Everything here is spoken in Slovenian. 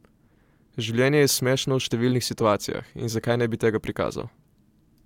Življenje je smešno v številnih situacijah in zakaj ne bi tega prikazal?